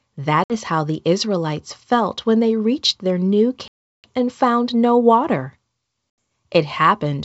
That is how the Israelites felt when they reached their new camp and found no water. It happened